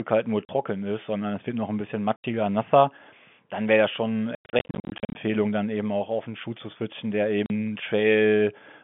halt nur trocken ist, sondern es wird noch ein bisschen matschiger, nasser dann wäre das schon erst recht eine gute Empfehlung, dann eben auch auf einen Schuh zu switchen, der eben trail-orientiert